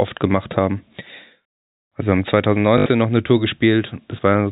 oft gemacht haben. Also wir haben 2019 noch eine Tour gespielt. Das war